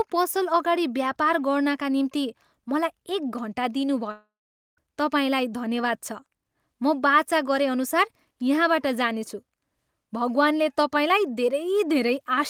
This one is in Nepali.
पसल अगाडि व्यापार गर्नाका निम्ति मलाई एक घन्टा दिनुभएकामा तपाईँलाई धन्यवाद छ। म बाचा गरेअनुसार यहाँबाट जानेछु। भगवान्ले तपाईँलाई धेरै धेरै